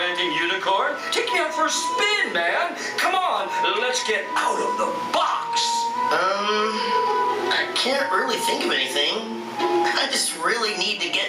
unicorn. Take me out for a spin, man. Come on, let's get out of the box. Um, I can't really think of anything. I just really need to get